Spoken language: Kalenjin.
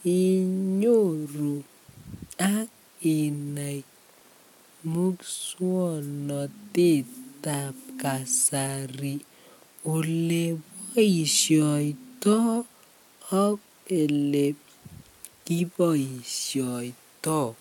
inyoru ak inai muswongnotettab kasari olekiboishiotoi ak ele kiboishoito